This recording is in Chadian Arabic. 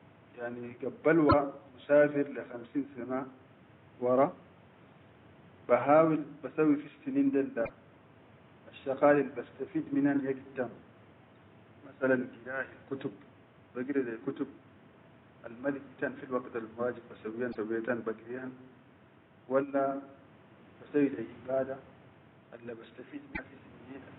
gabbal wara yani musafir le khamsin sana wara, bahawil bisawwi fissinin del da asshaqalil bastafeed minnan ya giddam, masalan gira hil kutub, bagiri lai kutub al ma ligitan fil waqit, alwajib basawwihan sawwetan bagirihan walla basawwi lai ibada alla bastafeed min fi sinini